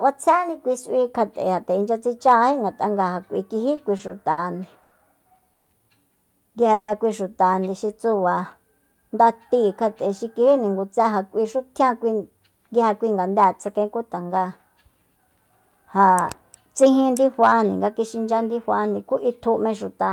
b'atsjéni kui s'ui kjat'e nde inchya tsichajají ngat'a ja k'ui kijí kui xutande nguije kui xuta xi tsuba ndatíi kjat'e xi kijí ningutse ja k'uixu tjian kui nguije kui ngandée tsakaen ku tanga ja tsijin idifajande nga kixinchya dinfa ku itju 'me xutajande